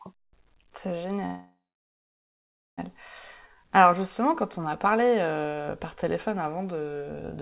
C'est génial. Alors justement, quand on a parlé euh, par téléphone avant de, de,